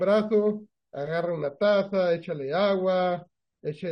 brazo, agarra una taza, échale agua, échale,